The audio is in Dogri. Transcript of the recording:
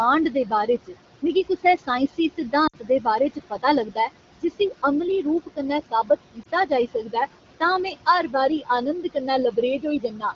दे बारे च मिगी कुसै साइंसी सिद्धांत दे बारे च पता लगदा ऐ जिस्सी अमली रूप कन्नै साबत कीता जाई सकदा ऐ तां में हर बारी आनंद कन्नै लबरेज होई जन्नां।